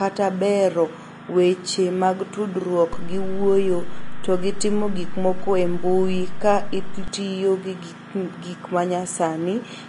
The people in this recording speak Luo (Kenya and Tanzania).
kata bero weche mag tudruok gi wuoyo to gi timo gikmoko e mbui ka itiyo gi gik manyasani